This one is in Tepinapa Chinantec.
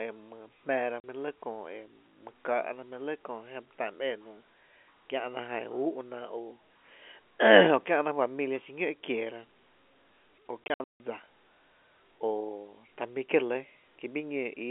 e my jmⱥⱥra jmí’ lɇ köö e my káa’na jmí’ lɇ L ajé my tá my éna kiä’na jna úú’na o kiä’na familia xiñó’ kieera o kiä’na dsa o ta jmí’ kié’ re lɇ ki bí ñóó